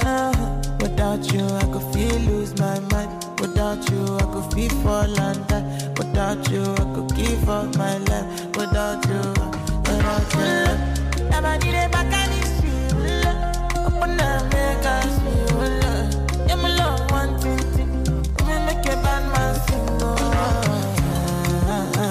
Without you, I could feel lose my mind. Without you, I could feel fall and die. Without you, I could give up my life. Without you, without you.